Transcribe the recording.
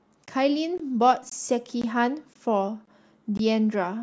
Kailyn bought Sekihan for Diandra